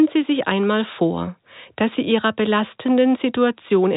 Sie sich einmal vor, dass Sie Ihrer belastenden Situation